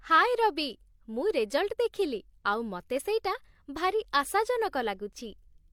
ହାଏ ରବି, ମୁଁ ରେଜଲ୍ଟ ଦେଖିଲି ଆଉ ମତେ ସେଇଟା ଭାରି ଆଶାଜନକ ଲାଗୁଚି ।